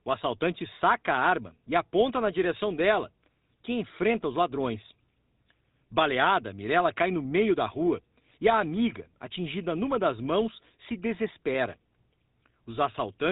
O assaltante saca a arma e aponta na direção dela, que enfrenta os ladrões. Baleada, Mirella cai no meio da rua e a amiga, atingida numa das mãos, se desespera. Os assaltantes